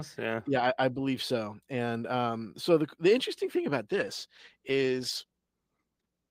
was? Yeah, yeah, I, I believe so. And um, so the the interesting thing about this is,